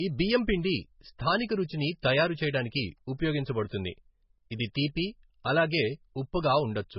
ఈ బియ్యం పిండి స్థానిక రుచిని తయారు చేయడానికి ఉపయోగించబడుతుంది, ఇది తీపి అలాగే ఉప్పుగా ఉండచ్చు